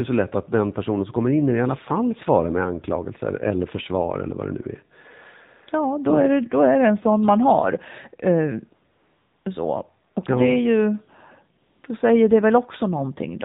det så lätt att den personen som kommer in i det i alla fall svarar med anklagelser eller försvar eller vad det nu är. Ja, då är det, då är det en sån man har. Eh, så. Och ja. det är ju, då säger det väl också någonting då.